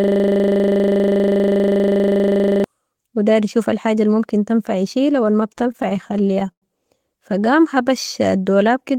وداير يشوف الحاجة الممكن تنفع يشيلها والما بتنفع يخليها، فقام هبش الدولاب كده